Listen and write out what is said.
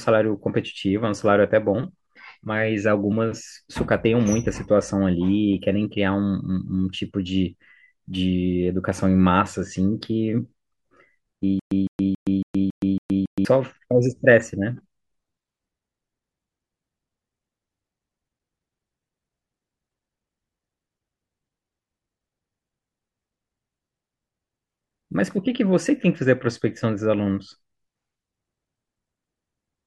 salário competitivo, é um salário até bom, mas algumas sucateiam muito a situação ali, querem criar um, um- um tipo de, de educação em massa, assim, que, que, só causa estresse, né? Mas por que que você tem que fazer a prospecção dos alunos?